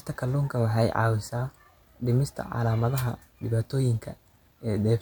kalluunka waxa ay caawisaa dhimista calaamadaha dhibaatooyinka